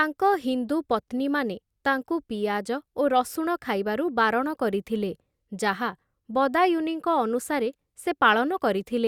ତାଙ୍କ ହିନ୍ଦୁ ପତ୍ନୀମାନେ ତାଙ୍କୁ ପିଆଜ ଓ ରସୁଣ ଖାଇବାରୁ ବାରଣ କରିଥିଲେ, ଯାହା ବଦାୟୂନୀଙ୍କ ଅନୁସାରେ ସେ ପାଳନ କରିଥିଲେ